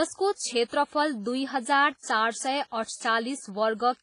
यसको क्षेत्रफल दुई हजार चार सय अठचालिस वर्ग